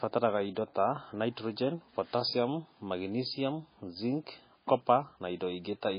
ĩbataraga ĩndo ta naĩtrojenĩ, potacĩamũ, magnĩcĩamũ, zĩnkĩ , kopa na ĩndo ĩngĩ ta